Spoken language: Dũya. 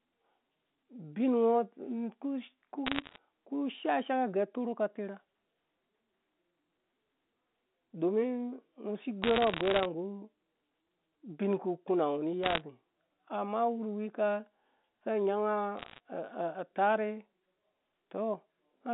ku shashaki gɛ atoro ka terha domin ngɔ si gorungo agoranggu abin ku kuna ngɔ ni iya zi amma whurhwi ka nyanga a tarhe tɔ nga